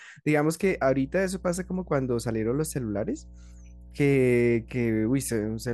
digamos que ahorita eso pasa como cuando salieron los celulares, que, que uy, se- un